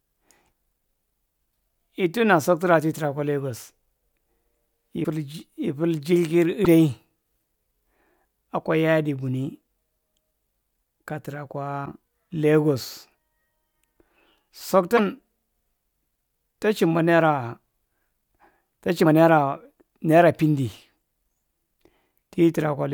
Ittuna soctura ti- traa kwa lagos iffil. ifil jirgir eddai akwa yaadi bunyi ka tra- kwaa legos soctor ta- chimba neraa ta chimba neraa nera pindi ti tra- kwa